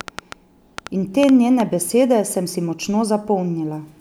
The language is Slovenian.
In te njene besede sem si močno zapomnila.